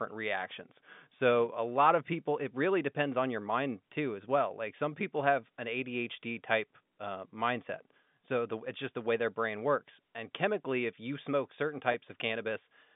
reactions. So, a lot of people, it really depends on your mind too, as well. Like some people have an ADHD type uh, mindset, so the, it's just the way their brain works. And chemically, if you smoke certain types of cannabis,